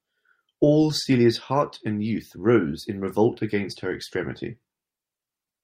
All Celia's heart and youth rose in revolt against her extremity.